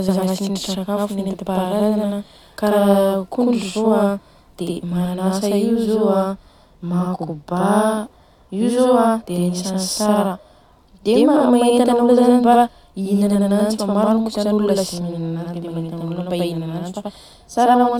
tsindrintsakafo nentimpaharazagna, kara ankondro zô dia manasa io zô a, makoba. Io zô a dia agnisany tsara. Dia magnetagna olona zany mba ihinana ananjy fa maro moko zany olona tsy mihinana ananjy dia manentana olona mba ihinana ananjy fa tsara ho an'ny